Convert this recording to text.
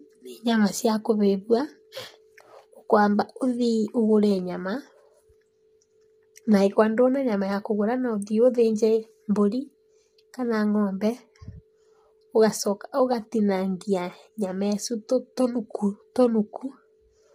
nĩ nyama cia kũhĩhio, ũkwamba ũthii ũgũre nyama, na angĩkorwo ndwĩna nyama ya kũgũra, no ũthii ũthĩnje mbũri kana ng'ombe, ũgacoka ũgatinangia nyama ĩcu tũnuku tũnuku,